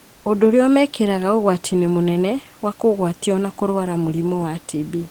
ũndũ ũrĩa ũmekagĩra ũgwati-inĩ mũnene wa kũgũatio na kũrũara mũrimũ wa TB.